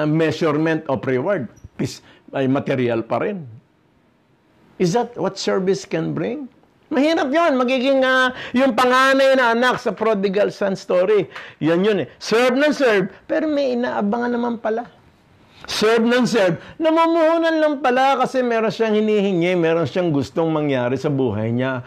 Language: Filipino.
measurement of reward is, ay material pa rin. Is that what service can bring? Mahirap yon Magiging uh, yung panganay na anak sa prodigal son story. Yan yun eh. Serve ng serve, pero may inaabangan naman pala serve ng serve, namumuhunan lang pala kasi meron siyang hinihingi, meron siyang gustong mangyari sa buhay niya.